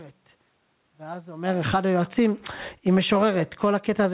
ואז אומר אחד היועצים, היא משוררת, כל הקטע הזה של